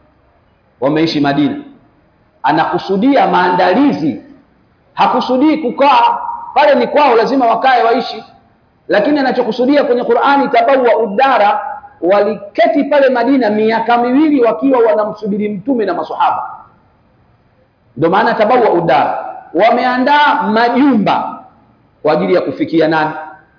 wameishi Madina? Anakusudia maandalizi, hakusudii kukaa pale. Ni kwao, lazima wakae waishi lakini anachokusudia kwenye Qur'ani, wa udara, waliketi pale Madina miaka miwili wakiwa wanamsubiri mtume na maswahaba. Ndio maana wa udara, wameandaa majumba kwa ajili ya kufikia nani?